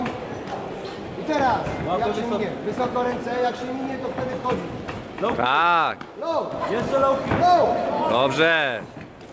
I teraz, jak się minie. Wysoko ręce, jak się minie, to wtedy wchodzi. Low. Tak. Low. Jeszcze low. Low. Dobrze.